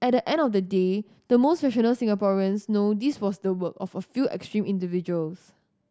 at the end of the day the most rational Singaporeans know this was the work of a few extreme individuals